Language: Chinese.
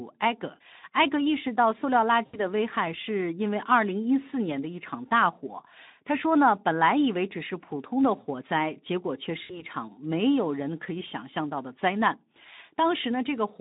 埃格。埃格意识到塑料垃的危害，是因为2014年的一场大火。他说呢，本来以为只是普通的火灾，结果却是场没有人可以想象到的灾难。当时呢，这个火